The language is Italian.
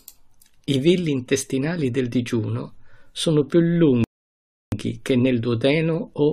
I villi intestinali del digiuno sono più lunghi che nel duodeno o